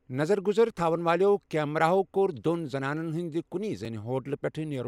نظر گٗزرتھون والیو كیمراہو کوٛر دون زَنانن ہٗند کُنی زَنی ہوٗٹلہٕ پٮ۪ٹھ نیرٗن